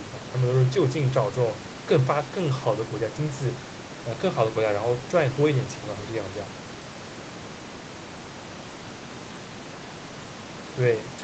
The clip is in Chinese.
方，他们都是就近找这种更发更好的国家经济呃更好的国家，然后赚多一点钱吧，回去养家。对，这